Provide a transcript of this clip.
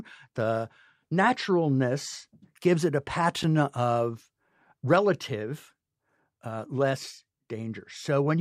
the naturalness gives it a patina of relative uh, less danger. So when